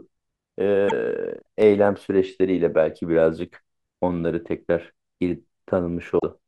eee, eylem süreçleriyle belki birazcık onları tekrar geri tanımış oldu.